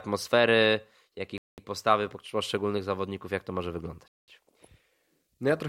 atmosfery, jakiej postawy poszczególnych zawodników, jak to może wyglądać? No ja trochę